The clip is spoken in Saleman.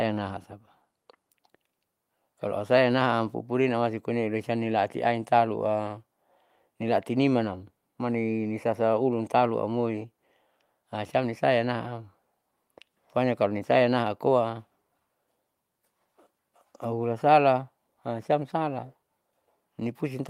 soamanisayangnahamsapa. kalo ausayangnaham pupurina masi koine'e ulisanne'e laatinaitaloa ilaatinimanam ni nisasa ulun talo amoi siam nisayanahaam pohanya kalo nisanahaam koa auhula salah siam salah nipusing